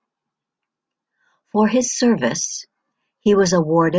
For his service, he was awarded